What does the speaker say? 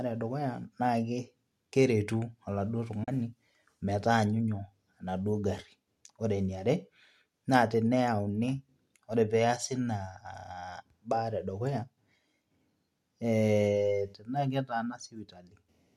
edukuya naake keretu oladuo tung'ani metaanyu nyoo enaduo garri ore eniare naa teneyauni ore peasi ina baare edukuya eh naa ketaana sipitali